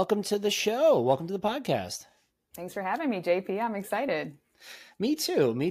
to the show. Welcome to the podcast. Thanks for having me, JP. I'm excited. Me too. Me